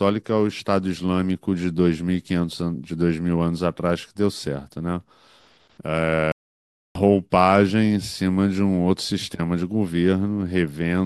Católica é o Estado Islâmico de 2.500 an- de 2.000 anos atrás que deu certo, né? É roupagem em cima de um outro sistema de governo, revendo